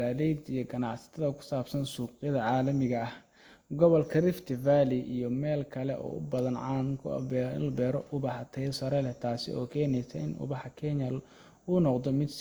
beeraleyda iyo ganacsatada ku saabsan suuqyada caalamiga ah. Gobolka Rift Valley iyo meelo kale oo badan ayaa caan ku ah beero ubax oo tayo sare leh taasoo keenaysa in ubaxa Kenya uu noqdo mid